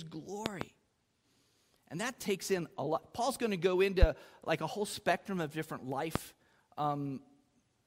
glory. And that takes in a lot. Paul's going to go into like a whole spectrum of different life um,